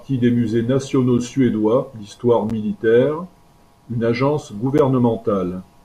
des musées nationaux suédois d'histoire militaire, une agence gouvernementale.